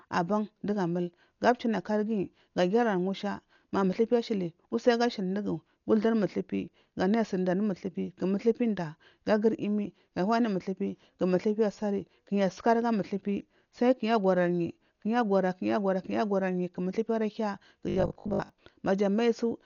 aban dugu amulu ga achina kan giyi ga giyari ngusha ma muthupi ashili usi aga shali dugu guthuri muthupi ashili usi aga shali dugu guthuri muthupi gamayi siri inda anu muthupi. Ku muthupi nda ga giri iyimi ganayi anu muthupi ku muthupi asari sai ku nayi asikari aga muthupi. Sai ku nayi aguranyi. Ku nayi agurayi ku nayi agurayi agurayi. Ku muthupi ara hiya